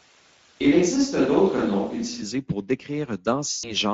Il existe d'autres noms utilisés pour décrire d'anciens genres